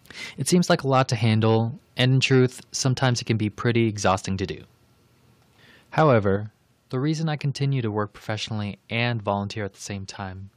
It seems like a lot to handle, and in truth, sometimes it can be pretty exhausting to do. However, the reason I continue to work professionally and volunteer at the same time,